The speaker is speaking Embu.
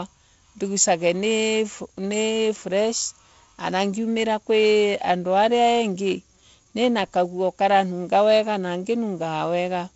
mbigusaji ni fresh. Na ngiunira kwi andu aria engi nina kagwo nimakuiga nginunga wega